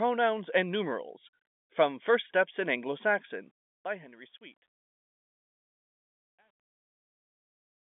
pronouns, and numerals from First Steps in Anglo Saxon by Henry Sweet. Adjectives